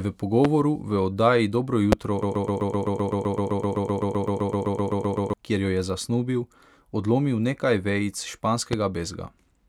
v pogovoru v oddaji Dobro jutro kjer jo je zasnubil, odlomil nekaj vejic španskega bezga.